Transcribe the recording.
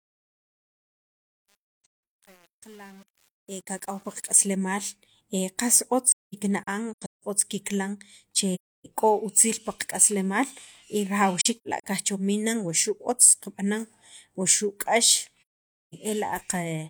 wii' otziil qatijan wuxu' qilan kak'aw pi qak'aslemaal e qas otz kikna'an qas otz qilan k'o utziil pi qak'aslemaal rajawxiik kajchomin nan wuxu' otz qab'anan wuxu' k'ax ela'